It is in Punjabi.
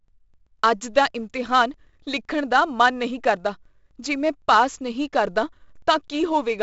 ਅੱਜ ਦਾ ਇਮਤਿਹਾਨ ਲਿਖਣ ਦਾ ਮਨ ਨਹੀਂ ਕਰਦਾ। ਜੇ ਮੈਂ ਪਾਸ ਨਹੀਂ ਕਰਦਾ ਤਾਂ ਕੀ ਹੋਵੇਗਾ?